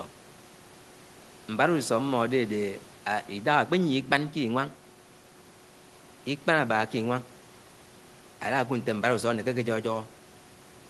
mbarauso mmode ade idãhãm akoéyie ikpang ke inwang ikpang abaha ki-inwang álákúd nte mbáráuso ánéke ányonyoho